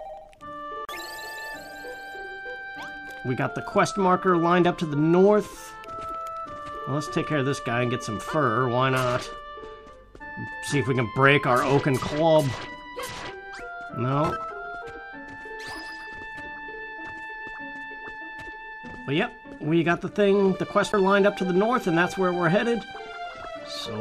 We got the quest marker lined up to the north. Well, let's take care of this guy and get some fur. Why not? See if we can break our oaken club. No, But yep, we got the thing, the quest lined up to the north, and that's where we're headed. So